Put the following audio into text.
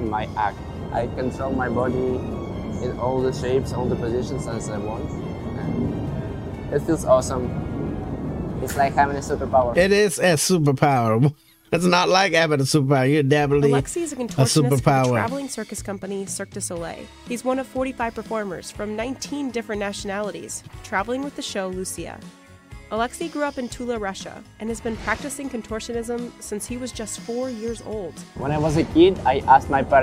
in my act. I control my body in all the shapes, all the positions as I want. it feels awesome. It's like having a superpower. It is a superpower. It's not like having a superpower. You're definitely Alexi is a contortionist a superpower. for the traveling circus company Cirque du Soleil. He's one of 45 performers from 19 different nationalities traveling with the show Luzia. Alexei grew up in Tula, Russia, and has been practicing contortionism since he was just four years old. When I was a kid, I asked my parents